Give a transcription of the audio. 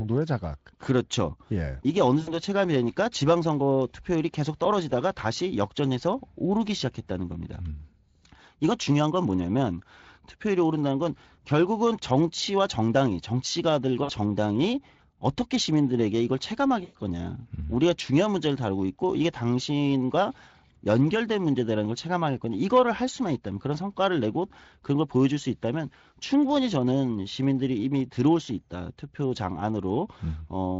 정도의 자각. 그렇죠. 예. 이게 어느 체감이 되니까 지방선거 투표율이 계속 떨어지다가 다시 역전해서 오르기 시작했다는 겁니다. 음. 이거 중요한 건 뭐냐면 투표율이 오른다는 건 결국은 정치와 정당이 정치가들과 정당이 어떻게 시민들에게 이걸 체감하게 할 거냐. 음. 우리가 중요한 문제를 다루고 있고 이게 당신과 연결된 문제다라는 걸 체감하게 거냐. 이거를 할 수만 있다면 그런 성과를 내고 그런 걸 보여줄 수 있다면 충분히 저는 시민들이 이미 들어올 수 있다. 투표장 안으로. 음. 어,